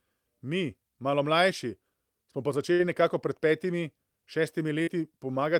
Mi, malo mlajši, smo pa začeli nekako pred petimi, šestimi leti pomagati,